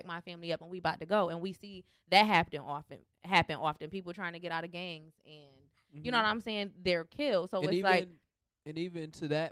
my family up and we about to go. And we see that happen often. Happen often. People trying to get out of gangs and mm-hmm. you know mm-hmm. what I'm saying? They're killed. So and it's even, like, and even to that